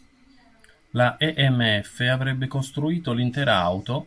La E-M-F avrebbe costruito l'intera auto,